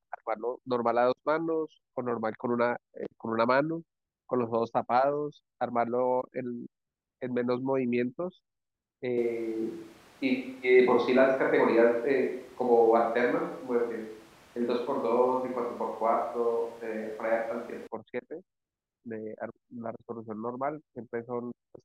armarlo normal a dos manos, o normal con una, eh, con una mano, con los ojos tapados, armarlo en, en menos movimientos, eh, y, y de por sí las categorías eh, como alternas, como decir, el dos por dos, el cuatro por cuatro, eh, por ahí hasta el siete por siete de ar- la resolución normal, siempre son pues,